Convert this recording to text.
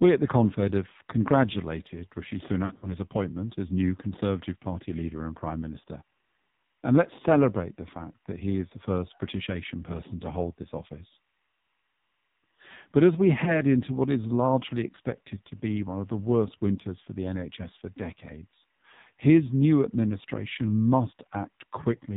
We at the Confed have congratulated Rishi Sunak on his appointment as new Conservative Party leader and Prime Minister. And let's celebrate the fact that he is the first British Asian person to hold this office. But as we head into what is largely expected to be one of the worst winters for the NHS for decades, his new administration must act quickly